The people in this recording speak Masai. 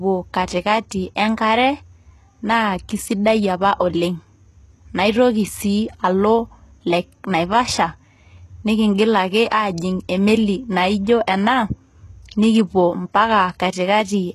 katikati enkare naa kisidai apa oleng .naitoki sii Alo lake naivasha nikingil ake ajing emeli naijo ena nikipuo Impaka katikati